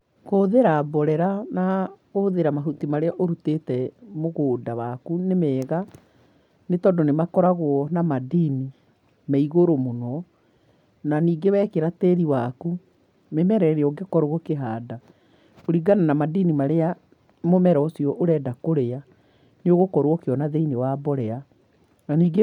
Kũhũthĩra mborera na kũhũthĩra mahuti maria ũrutĩte mũgũnda waku nĩmega, nĩ tondũ nĩmakoragwo na madini me igũrũ mũno, na ningĩ wekĩra tĩri waku mĩmera ĩrĩa ũngĩkorwo ũkihanda kũringana na madini maria mũmera ũcio ũrenda kũrĩa nĩũgũkorwo ũkĩmona thĩinĩ wa mborera, na ningĩ